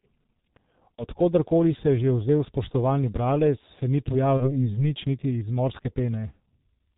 Od koderkoli se je že vzel spoštovani bralec, se ni pojavil iz nič niti iz morske pene.